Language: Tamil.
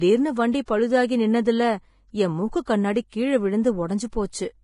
திடீர்னு வண்டி பழுதாகி நின்னதுல என் மூக்குக் கண்ணாடி கீழ விழுந்து உடைஞ்சு போச்சு.